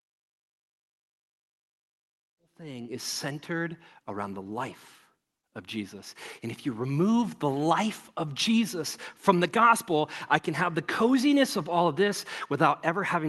this. Maybe you can't read that, but this whole thing is centered around the life of Jesus. And if you remove the life of Jesus from the gospel, I can have the coziness of all of this without ever having